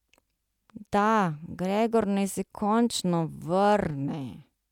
Da, Gregor naj se končno vrne.